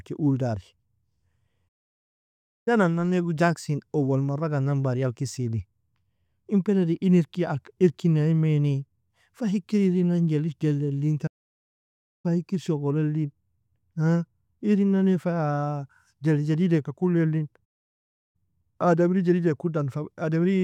uldar. anane gu- Jacksyn owol marraga anan badial kisili, In beledi in irki, ak- irki ina imeni, Fa hikir irinan jellig jellelin fa hikir shogol elin, Haan? Iri nane fa jelli jadid eka kule lin, ademri jadid eakudan ademri